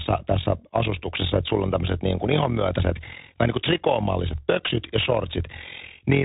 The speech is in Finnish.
tässä, tässä asustuksessa, että sulla on tämmöiset niin kuin myötäiset, vähän niin kuin trikoomalliset pöksyt ja shortsit, niin